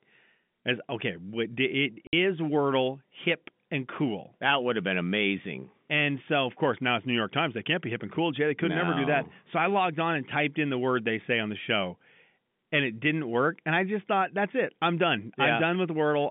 is okay, it is Wordle hip and cool. That would have been amazing. And so, of course, now it's New York Times. They can't be hip and cool, Jay. They could no. never do that. So I logged on and typed in the word they say on the show, and it didn't work. And I just thought, that's it. I'm done. Yeah. I'm done with Wordle.